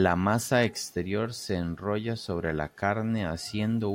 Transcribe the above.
La masa exterior se enrolla sobre la carne haciendo